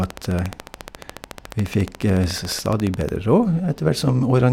at vi fikk s stadig bedre råd etter hvert som årene